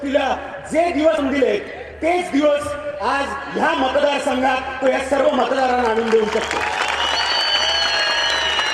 जे दिवस आणून दिले तेच दिवस आज ह्या मतदारसंघात तो या सर्व मतदारांना आणून देऊ शकतो